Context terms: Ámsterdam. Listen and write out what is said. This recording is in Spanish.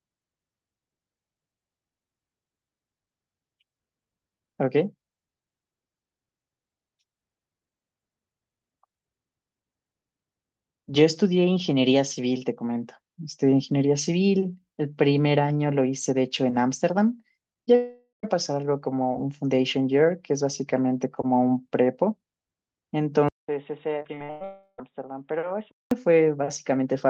¿Ok? Yo estudié ingeniería civil, te comento. Estudié ingeniería civil. El primer año lo hice, de hecho, en Ámsterdam, ya pasar algo como un foundation year, que es básicamente como un prepo. Entonces, ese primer año Ámsterdam, pero ese año fue básicamente